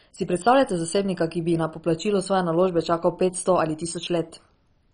Si predstavljate zasebnika, ki bi na poplačilo svoje naložbe čakal petsto ali tisoč let?